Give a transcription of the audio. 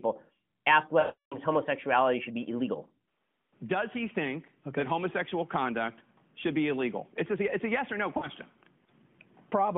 asked whether homosexuality should be illegal. Does he think okay. that homosexual conduct should be illegal? It's a, it's a yes or no question.